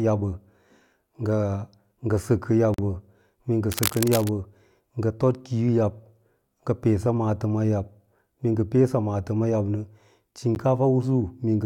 yab nɚ, ngɚ sɚkɚn yab nɚ ngɚ tod kiiyo yob ngɚ pesa maatɚma yaɓ, mee nge pesa maatɚrma yab nɚ sin kafa, usu